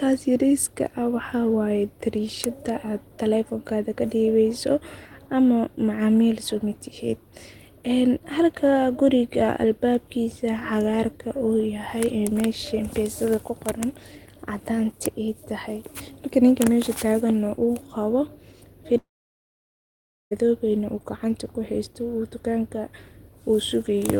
halkasi yariska ah waxa wayeh darishada, aad telefonkada kadibeyso ama macamil somatihid halka guriga albabkisa ucagarka uyahay ee mesha impesada kuqoran cadanta aay tahay, halka ninka mesha tagan nah uqabo madowey nah uu gacanta kuhaysto uu tukanka usugayo